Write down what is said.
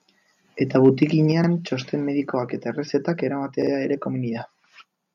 Eta botikinean txosten medikoak eta errezetak eramatea ere komeni da.